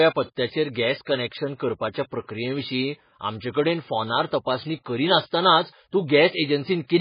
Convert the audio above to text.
पत्त्याचेर gas connection करपाच्या प्रक्रियेविशीं आमचेकडेन फोनार तपासणी करीनासतनाच तूं गॅस एजन्सींत